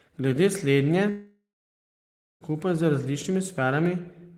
Glede slednje skupaj z različnimi sferami